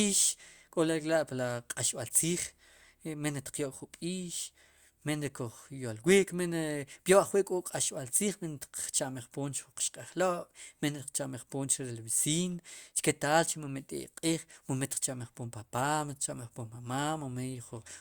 k'olik re la'pri q'axb'al tziij miyne'tiqyo'jun b'iix miyne'kuj yolwiik peor ajwi'k'o q'axb'al tziij mitiq chamb'ejpoon jun qxq'alob' miyne tiqchamb'ej poom ri b'eciin quetaal chemo mi t'eek iq'iij mit qchab'ej poom papá, mitiq chamb'ej poom máma' mu miiy